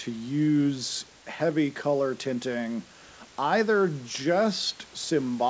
to use heavy color tinting, either just